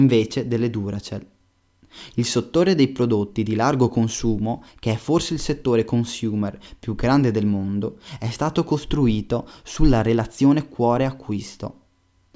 invece delle Duracell. Il settore dei prodotti di largo consumo, che è forse il settore consumer più grande del mondo, è stato costruito sulla relazione cuore-acquisto.